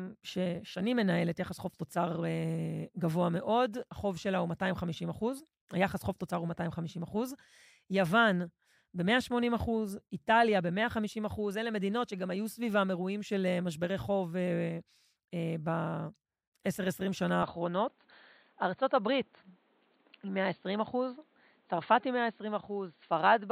ששנים מנהלת יחס חוב תוצר אה, גבוה מאוד, החוב שלה הוא 250 אחוז, היחס חוב תוצר הוא 250 אחוז. יוון, ב-180 אחוז, איטליה ב-150 אחוז, אלה מדינות שגם היו סביבם אירועים של אה, משברי חוב אה, ב-10-20 שנה האחרונות. ארצות הברית, 120 אחוז, צרפת עם 120 אחוז, ספרד